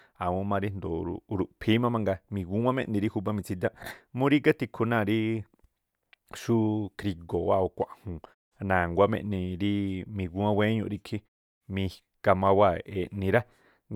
awúún má ríndo̱o ruꞌphii má mangaa migúwán má eꞌni̱ rí júbá mitsídánꞌ, mu rígá tikhu náa̱ rí xú krigo̱o̱ wáú o̱ kuaꞌju̱u̱n na̱nguá má rí migúwán wéñuuꞌ rí ikhí, mika̱ máwáa̱ eꞌni rá,